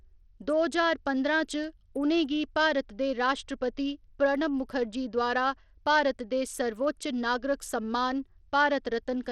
दो ज्हार पंदरां च, उ'नें गी भारत दे राश्ट्रपति प्रणब मुखर्जी द्वारा भारत दे सर्वोच्च नागरक सम्मान, भारत रत्न